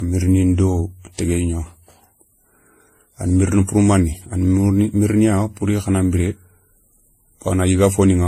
mirini do téguéyé gna. A na mirini pour mané, a na miriniya pouri khanan biré, bawoni a yiga foniηa